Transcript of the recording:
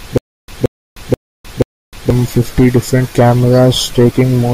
some fifty different cameras, taking